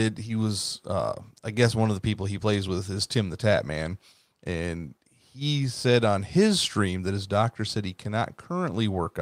He was, uh, I guess, one of the people he plays with is Tim the Tatman, and he said on his stream that his doctor said he cannot currently work